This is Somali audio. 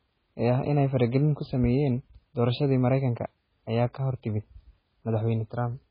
ee ah in ay faragelin ku sameeyeen doorashadii Mareykanka ayaa ka hortimid madaxweyne Trump.